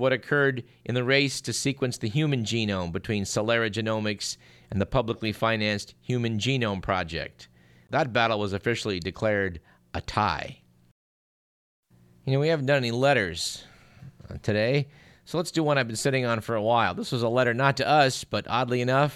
what occurred in the race to sequence the human genome between Celera Genomics and the publicly financed Human Genome Project. That battle was officially declared a tie. You know, we haven't done any letters uh, today, so let's do one I've been sitting on for a while. This was a letter not to us, but oddly enough,